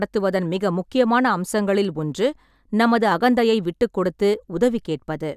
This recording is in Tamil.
நடத்துவதன் மிக முக்கியமான அம்சங்களில் ஒன்று, நமது அகந்தையை விட்டுக்கொடுத்து உதவி கேட்பது.